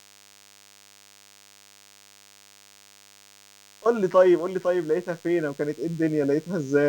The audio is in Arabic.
قول لي طيب قول لي طيب لقيتها فين او كانت ايه الدنيا لقيتها ازاي